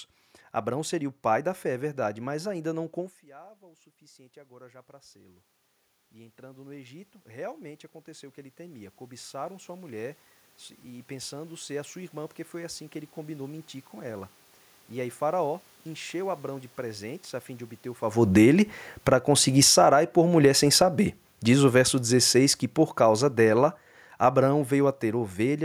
Abraão seria o pai da fé, é verdade, mas ainda não confiava o suficiente agora já para sê-lo. E entrando no Egito, realmente aconteceu o que ele temia. Cobiçaram sua mulher e pensando ser a sua irmã, porque foi assim que ele combinou mentir com ela. E aí Faraó encheu Abrão de presentes a fim de obter o favor dele para conseguir Sarai por mulher sem saber. Diz o verso 16 que por causa dela Abraão veio a ter ovelhas,